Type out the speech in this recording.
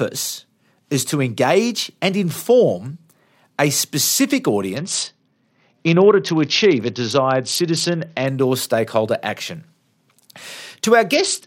purpose is to engage and inform a specific audience in order to achieve a desired citizen and or stakeholder action. To our guest